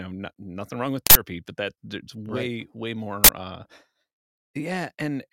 know, not, nothing wrong with therapy, but that it's way right. way more. Uh, yeah, and